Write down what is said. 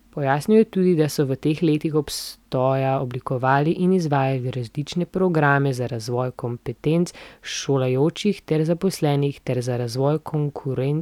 Pojasnil je tudi, da so v teh letih obstoja oblikovali in izvajali različne programe za razvoj kompetenc šolajočih ter zaposlenih ter za razvoj konkurenčnosti